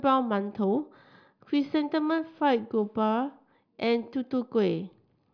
Brown Mantou Chrysanthemum Fried Garoupa and Tutu Kueh